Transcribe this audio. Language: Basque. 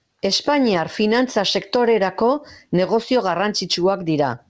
Espainiar finantza sektorerako negozio garrantzitsua dira.